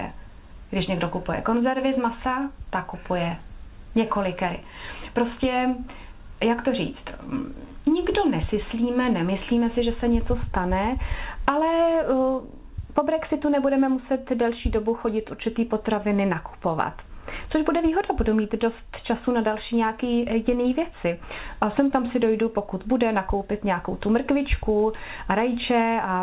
Když někdo kupuje konzervy z masa, tak kupuje několikery. Prostě, jak to říct, nikdo nesyslíme, nemyslíme si, že se něco stane, ale uh, po Brexitu nebudeme muset delší dobu chodit určitý potraviny nakupovat. Což bude výhoda, budu mít dost času na další nějaký eh, jiný věci. A sem tam si dojdu, pokud bude, nakoupit nějakou tu mrkvičku a rajče, a